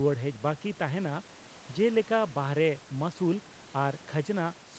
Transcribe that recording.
ᱨᱩᱭᱟᱹᱲ ᱦᱮᱡ ᱵᱟᱠᱤ ᱛᱟᱦᱮᱱᱟ ᱡᱮ ᱞᱮᱠᱟ ᱵᱟᱨᱦᱮ ᱢᱟᱹᱥᱩᱞ ᱟᱨ ᱠᱷᱟᱡᱱᱟ